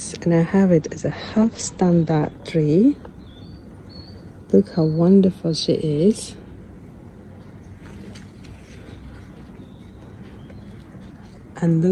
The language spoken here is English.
and i have it as a half standard tree look how wonderful she is and